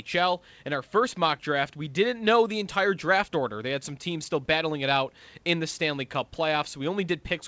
NHL. In our first mock draft, we didn't know the entire draft order. They had some teams still battling it out in the Stanley Cup playoffs. We only did picks